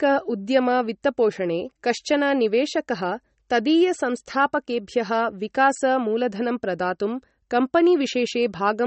उद्यम वित्तपोषणे कश्चन निवेशकः तदीयसंस्थापकेभ्यः विकास मूलधनं प्रदातुं कम्पनीविशेषे भागं